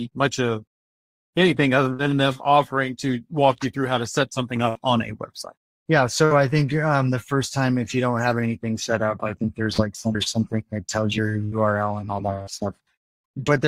much of anything other than them offering to walk you through how to set something up on a website. Yeah, so I think um, the first time, if you don't have anything set up, I think there's like there's something that tells your URL and all that stuff. But